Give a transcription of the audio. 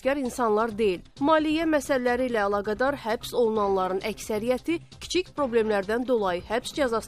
insanlar deyil. Maliyyə məsələləri ilə əlaqədar həbs olunanların əksəriyyəti kiçik problemlərdən dolayı həbs cəzasına